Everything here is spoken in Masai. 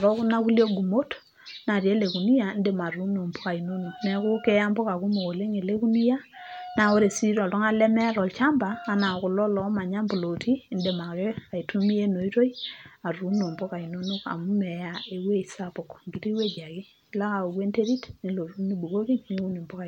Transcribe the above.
tookuna gumot natii ele kunia indim inonok, niakukeya impuka kumok ele kunia naa ore sii toltungani lemeeta olchamba anaa kulo lomanya plooti indim ake aitumia ena oitoi atuuno mpuka inonok amu meya ewuejio sapuk enkiti wueji ake ,ilo ake aouk enterit nilotu aun imupka